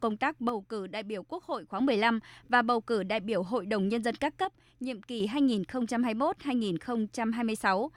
công tác bầu cử đại biểu Quốc hội khóa 15 và bầu cử đại biểu Hội đồng Nhân dân các cấp nhiệm kỳ 2021-2026.